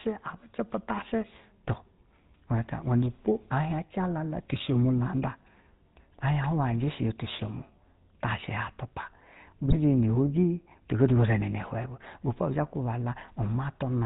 cepa utashi, to ahien jala tu sho mu landa a hiya hwayi aji shi ya to sho mu, tashi ya bezhe ihwa gege butu ga tu bezha ina hwan ga ibepo aba la ima tuname